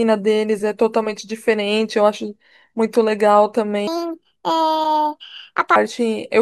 deles é totalmente diferente. Eu acho muito legal também, eh, a parte. Eu